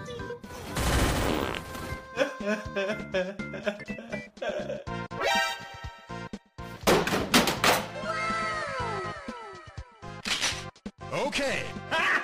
okay!